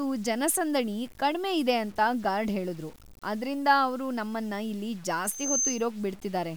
ಜನಸಂದಣಿ ಕಡ್ಮೆ ಇದೆ ಅಂತ ಗಾರ್ಡ್ ಹೇಳುದ್ರು. ಆದ್ರಿಂದ ಅವ್ರು ನಮ್ಮನ್ನ ಇಲ್ಲಿ ಜಾಸ್ತಿ ಹೊತ್ತು ಇರೋಕ್ ಬಿಡ್ತಿದಾರೆ.